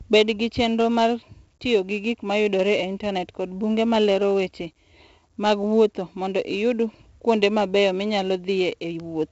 Bed gi chenro mar tiyo gi gik ma yudore e Intanet kod buge ma lero weche mag wuoth mondo iyud kuonde mabeyo minyalo dhiye e wuoth.